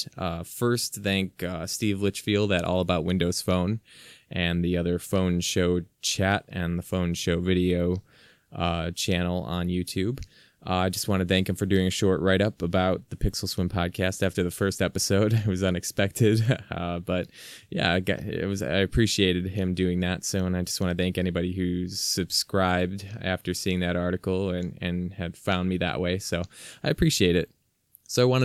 first thank Steve Litchfield at All About Windows Phone and the other phone show chat and the phone show video uh, channel on YouTube. Uh, I just want to thank him for doing a short write up about the Pixel Swim podcast after the first episode. It was unexpected, uh, but yeah, I it was. I appreciated him doing that. So, and I just want to thank anybody who's subscribed after seeing that article and and had found me that way. So I appreciate it. So I wanted